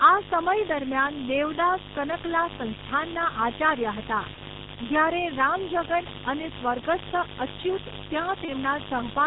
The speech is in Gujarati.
આ સમય દરમિયાન દેવદાસ કનકલા સંસ્થાના આચાર્ય હતા, જ્યારે રામજગન અને સ્વર્ગસ્થ અચ્યુત ત્યાં તેમના સહપાઠી